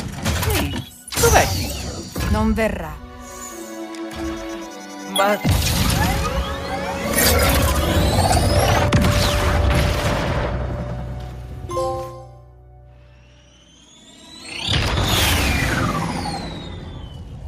verrà. Ma